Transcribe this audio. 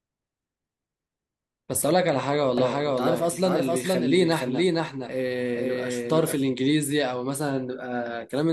بس اقول لك على حاجه والله انت عارف اصلا اللي بيخلينا احنا آه، نبقى شطار في الانجليزي او مثلا نبقى الكلام من